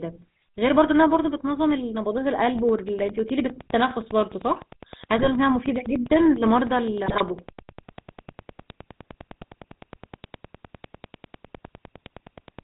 غير برضو انها برضو بتنظم نبضات القلب وانت قلتيلي بالتنفس برضو صح عايزة اقول انها مفيدة جدا لمرضى الربو